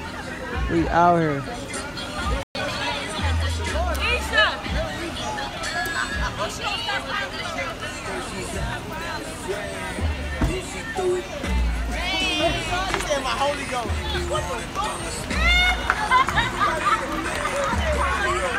We out here. Holy Ghost. What the fuck?